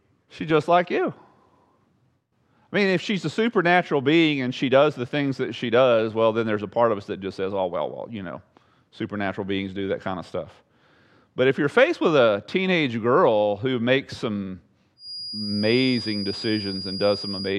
She's just like you. I mean, if she's a supernatural being and she does the things that she does, well, then there's a part of us that just says, oh, well, well, you know, supernatural beings do that kind of stuff. But if you're faced with a teenage girl who makes some amazing decisions and does some amazing